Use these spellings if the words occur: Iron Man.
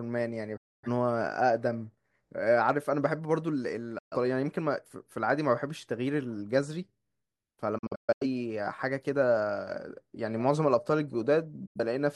مان يعني ان هو اقدم آه، عارف انا بحب برضو ال- الاثار يعني يمكن ما في في العادي ما بحبش التغيير الجذري فلما بلاقي حاجة كده يعني معظم الابطال الجداد بلاقي